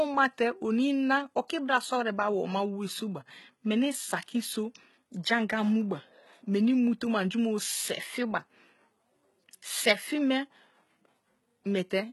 woma te oke iora sua wisé be a woma so̱ ba meni sati so jeim anga mu ba meni me te mu anju me bu se fiba se̱ fi me miete